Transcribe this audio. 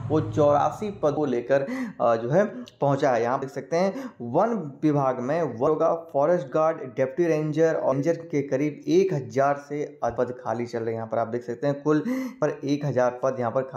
वो चौरासी पदों को लेकर जो है पहुंचा है यहाँ देख सकते हैं वन विभाग में वन दरोगा forest guard deputy ranger ranger के करीब एक हज़ार से अधिक पद खाली चल रहे हैं यहाँ पर आप देख सकते हैं कुल पर एक हज़ार पद यहाँ पर